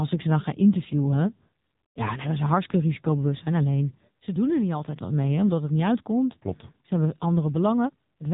als ik ze dan ga interviewen, ja, dan hebben ze hartstikke risicobewustzijn. Alleen, ze doen er niet altijd wat mee, omdat het niet uitkomt. Klopt. Ze hebben andere belangen. Het